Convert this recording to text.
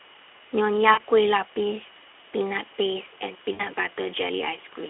Nonya Kueh Lapis Peanut Paste and Peanut Butter Jelly Ice Cream